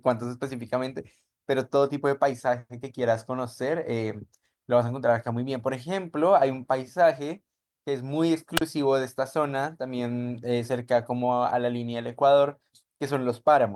cuántos específicamente, pero todo tipo de paisaje que quieras conocer, eh, lo vas a encontrar acá muy bien. Por ejemplo, hay un paisaje que es muy exclusivo de esta zona, también eh, cerca como a la línea del Ecuador, que son los páramos.